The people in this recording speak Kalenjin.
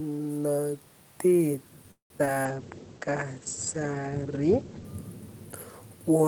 muswongnotet tab kasari